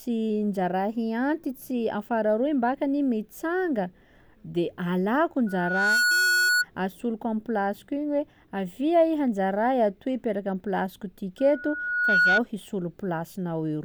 njaraha antitsy afara roe mbakany mitsanga de alàko njaraha igny de asoriko amy plasiko igny hoe avia iha njaray a atoy hipetraka amy plasiko tiko eto fa zaho hisolo plasinao